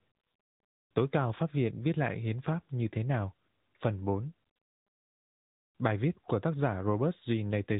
Tối cao Pháp viện viết lại hiến pháp như thế nào? Phần 4 Bài viết của tác giả Robert G. Nathanson